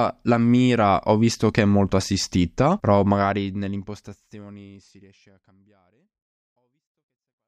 la mira, ho visto che è molto assistita, però magari nelle impostazioni si riesce a cambiare. Ho visto che c'è